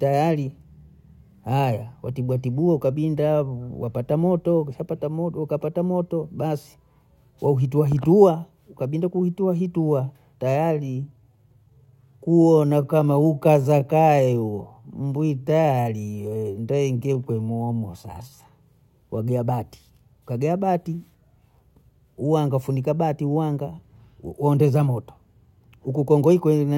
tayari, aya watibua tibua ukabinda wapata moto ukisha pata moto ukapata moto basi, wahituahitua ukabinda kuhituahitua tayari kuyona ka huyu kazakaye uyu mbuyi tayari iyo ndo waingie kumwomo sasa. wagia bati kagia bati, uwanga funika bati uwanga ondeza moto huku kongoi kweye